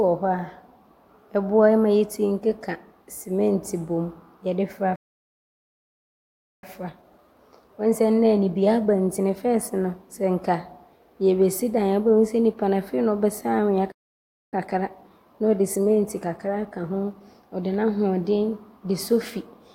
wɔ hɔ a, ɔboa yɛ ma yɛtim keka sementi bom. Yɛde frafra. Woahu sɛ nnɛ anibie aaba nti no fɛɛse no, sɛ anka yɛɛbɛsi dan a, wobɛhu sɛ nnipa no afei ne ɔɔbɛsa anwea kakra ne ɔde sementi kakra aka ho. Ɔde n’ahoɔden de sofi